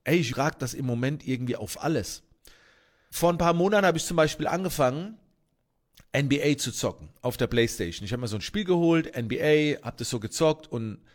ey, ich übertrage das im Moment irgendwie auf alles. Vor ein paar Monaten habe ich zum Beispiel angefangen, NBA zu zocken auf der Playstation. Ich habe mir so ein Spiel geholt, NBA, habe das so gezockt und